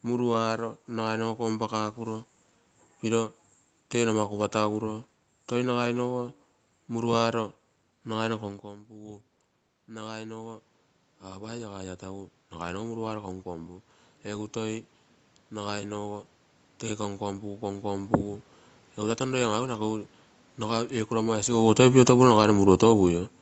muruaro nagoinogo temumaku. Pataguro to nagaino muruaro nagaino konkonpugu, nagainogo apai aga ia tagu nagainogo muruaro konkonpu. Egu toi nagai nogo tege konkonpugu, konkonpugu, egu taa ton roi an aguine nagai ee koro ama isigouogo to piotopuro